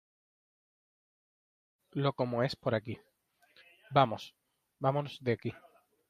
¡ Ustedes no saben lo como es por aquí! Vamos, vámonos de aquí.